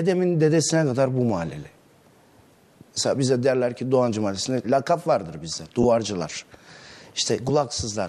dedemin dedesine kadar bu mahalleli. Mesela bize derler ki Doğancı Mahallesi'nde lakap vardır bizde. Duvarcılar. İşte kulaksızlar